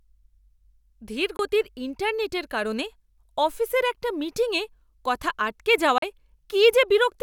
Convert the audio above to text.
ধীরগতির ইন্টারনেটের কারণে অফিসের একটা মিটিংয়ে কথা আটকে যাওয়ায় কি যে বিরক্ত